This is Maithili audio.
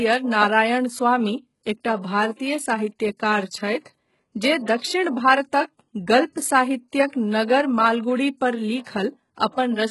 अय्यर नारायणस्वामी एकटा भारतीय साहित्यकार छथि जे दक्षिण भारतक गल्प साहित्यिक नगर मालगुडी पर लिखल अपन